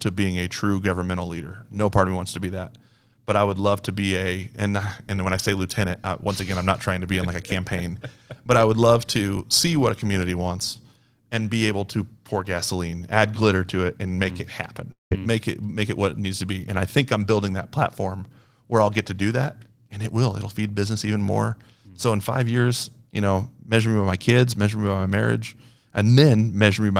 to being a true governmental leader. No part of me wants to be that but I would love to be a and and when I say lieutenant, I, once again, I'm not trying to be in like a campaign, but I would love to see what a community wants, and be able to pour gasoline, add glitter to it, and make mm. it happen. mm. make it make it what it needs to be. And I think I'm building that platform where I'll get to do that, and it will. It'll feed business even more. Mm. So in five years, you know, measure me by my kids, measure me by my marriage, and then measure me by